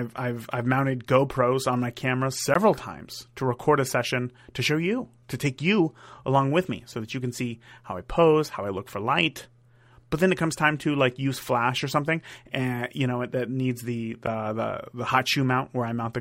I've I've I've mounted GoPros on my camera several times to record a session to show you, to take you along with me, so that you can see how I pose, how I look for light. But then it comes time to like use flash or something, and eh, you know that needs the, the the the hot shoe mount where I mount the